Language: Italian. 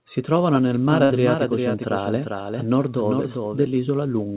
Si trovano nel mar Adriatico centrale, a nord-ovest dell'isola Lunga.